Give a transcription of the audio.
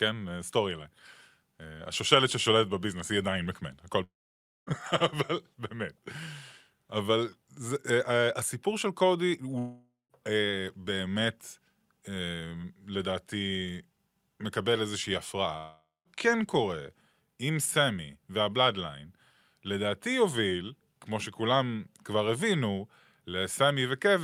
כן? סטורי אליי. השושלת ששולטת בביזנס היא עדיין מקמן, הכל אבל, באמת. אבל זה, הסיפור של קודי הוא באמת, לדעתי, מקבל איזושהי הפרעה. שכן קורה עם סמי והבלאדליין, לדעתי יוביל, כמו שכולם כבר הבינו, לסמי וקווין